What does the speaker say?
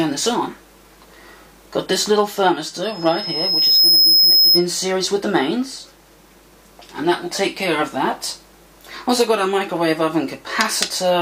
this on, got this little thermistor right here, which is going to be connected in series with the mains, and that will take care of that. Also got a microwave oven capacitor,